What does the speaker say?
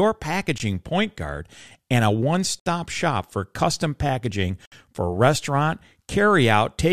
packaging point guard and a one stop shop for custom packaging for restaurant, carryout,